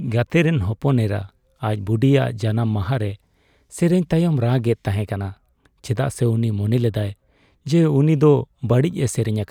ᱜᱟᱛᱮ ᱨᱮᱱ ᱦᱚᱯᱚᱱ ᱮᱨᱟ ᱟᱡ ᱵᱩᱰᱤᱭᱟᱜ ᱡᱟᱱᱟᱢ ᱢᱟᱦᱟ ᱨᱮ ᱥᱮᱨᱮᱧ ᱛᱟᱭᱚᱢ ᱨᱟᱜᱼᱮᱫ ᱛᱟᱦᱮᱸ ᱠᱟᱱᱟ ᱪᱮᱫᱟᱜ ᱥᱮ ᱩᱱᱤ ᱢᱚᱱᱮ ᱞᱮᱫᱟᱭ ᱡᱮ ᱩᱱᱤ ᱫᱚ ᱵᱟᱹᱲᱤᱡ ᱮ ᱥᱮᱨᱮᱧ